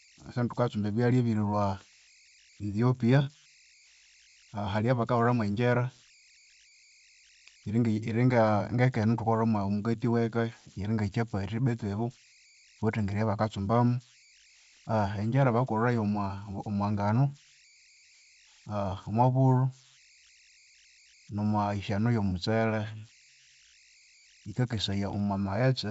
Sahenu thukatsumba ebyalya erilwa Ethiopia. hali eyabakahulhamu engyira, yiringa yiringa ngeke eno thukahulhamu ngomugatii weka nge chapati betu ibo bawithe engeri eyabakatsumbamu. engyira bakakolha yomwa yomwanganu, omwabulhu, nomwayisyanu ye mitsele. Yikakesaya omwa maghetse,